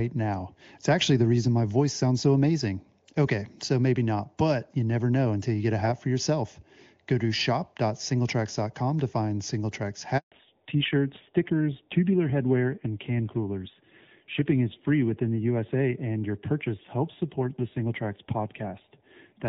now. It's actually the reason my voice sounds so amazing. Okay, so maybe not, but you never know until you get a hat for yourself. Go to shop.singletracks.com to find Singletracks hats, t shirts, stickers, tubular headwear, and can coolers. Shipping is free within the USA, and your purchase helps support the Singletracks podcast.